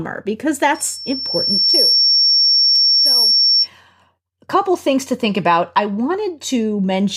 because that's important too. So, a couple things to think about. I wanted to mention